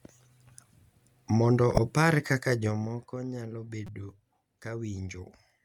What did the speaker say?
Mondo opar kaka jomoko nyalo bedo ka winjo.